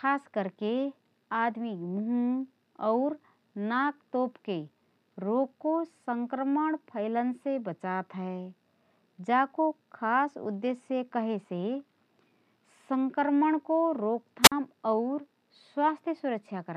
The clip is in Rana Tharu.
खास करके आदमीक मुँह और नाक तोपके रोगको संक्रमण फैलनसे बचात हए । जाको खास उद्देश्य कहेसे संक्रमणको रोकथाम और स्वास्थ्य सुरक्षा